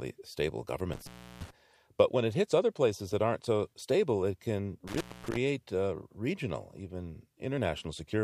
stable government But when it hits other places that aren't so stable, it can create uh, regional, even international security